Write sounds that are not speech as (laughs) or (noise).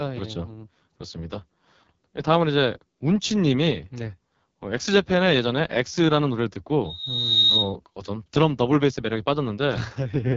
그렇죠 음. 그렇습니다 다음은 이제 운치님이 네. 엑스제팬의 어, 예전에 엑스라는 노래를 듣고 음. 어, 어떤 드럼 더블 베이스 매력에 빠졌는데 (laughs) 아, 예.